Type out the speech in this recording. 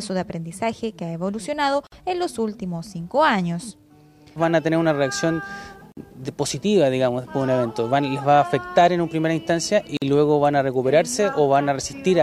de aprendizaje que ha evolucionado en los últimos cinco años. Van a tener una reacción positiva, digamos, después de un evento. les va a afectar en una primera instancia y luego van a recuperarse o van a resistir